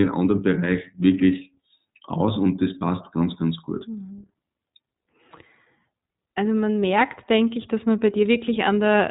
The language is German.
mit dem anderen Bereich wirklich aus und das passt ganz, ganz gut. Mhm. Also man merkt, denke ich, dass man bei dir wirklich an der